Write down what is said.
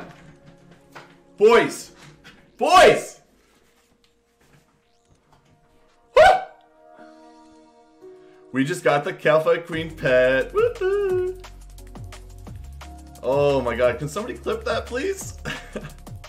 Boys! Boys! We just got the Kalphite Queen pet. Oh my god, can somebody clip that please?